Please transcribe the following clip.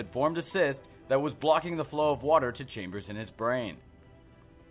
had formed a cyst that was blocking the flow of water to chambers in his brain.